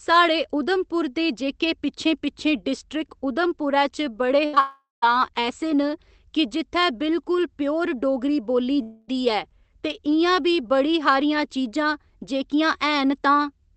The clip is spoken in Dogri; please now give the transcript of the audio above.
साढ़े उधमपुर दे जेह्‌के पिच्छें पिच्छें डिस्ट्रिक उधमपुरै च बड़े ग्रांऽ ऐसे न कि जित्थै बिल्कुल प्योर डोगरी बोल्ली जंदी ऐ ते इ'यां बी बड़ी हारियां चीजां जेह्‌कियां हैन तां